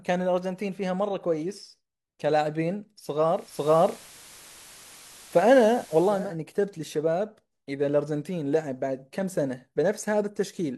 كان الارجنتين فيها مره كويس كلاعبين صغار فانا والله ما انسى اني كتبت للشباب اذا الارجنتين لعب بعد كم سنه بنفس هذا التشكيل